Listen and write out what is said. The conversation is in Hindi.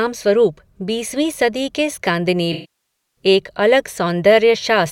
स्वरूप, बीसवीं सदी के स्कान्दिनेविया एक अलग सौन्दर्य शास्त्र